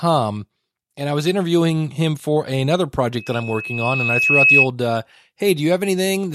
And I was interviewing him for another project that I'm working on, and I threw out the old, uh, hey, do you have anything